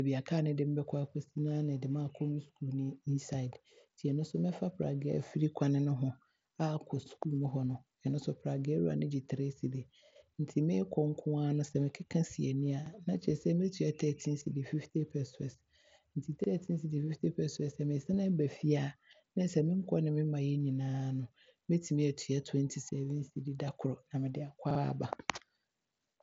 baabi a car no de me bɛsi no aakɔ me sukuu mu hɔ inside, nti ɛno nso, mɛfa pragyia aafiri kwane no ho aakɔ sukuu mu hɔ no, ɛno nso pragyia wura no gye 3 cedis. Nti meekɔ nko aa no, sɛ mekeka si ani a, na kyerɛsɛ mɛtua 13 cedis 50 pesewas. 13 cedis 50 pesewas, nti sɛ meresane aaba fie a, na ɛɛsɛ meekɔ ne meeba no nyinaa no mɛtumi aatua 27 cedis dakoro na me de aakɔ aaba.